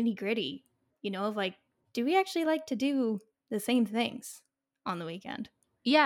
nitty gritty, you know, of like, do we actually like to do the same things on the weekend? Yeah,